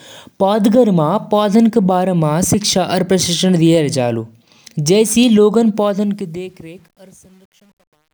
चलण म मदद